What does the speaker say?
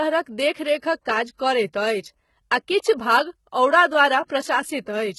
शहरक देख रेखक काज करैत अछि आ किछु भाग औडा द्वारा प्रशासित अछि।